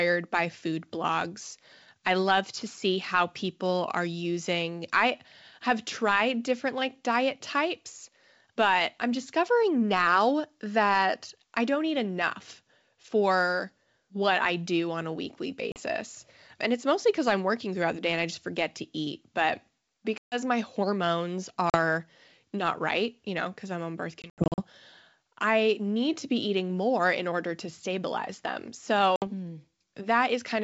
by food blogs. I love to see how people are using. I have tried different like diet types, but I'm discovering now that I don't eat enough for what I do on a weekly basis. And it's mostly because I'm working throughout the day and I just forget to eat. But because my hormones are not right, you know, because I'm on birth control, I need to be eating more in order to stabilize them. So mm. that is kind